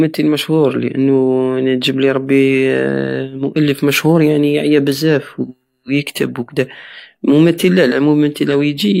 ممتل مشهور لانو انا جابلي ربي المؤلف مشهور يعني يعيى بزاف ويكتب وكدا الممتل لالا الممتل راه يجي